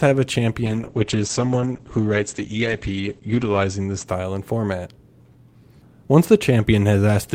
have a champion, which is someone who writes the EIP utilizing the style and format. Once the champion has asked